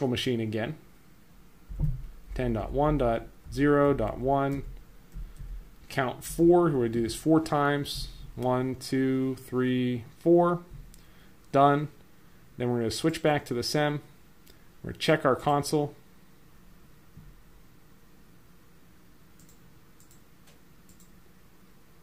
machine again. 10.1.0.1. Count four. We're going to do this four times. One, two, three, four. Done. Then we're going to switch back to the SEM. We're going to check our console.